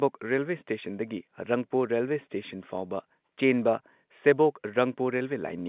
Railway ꯁ꯭ꯇꯦꯁꯟꯗꯒꯤ Rangpo railway station ꯐꯥꯎꯕ ꯆꯦꯟꯕ ꯁꯦꯕꯣꯛ ꯔꯪꯄꯣ ꯔꯦꯜꯋꯦ ꯂꯥꯏꯟꯅꯤ꯫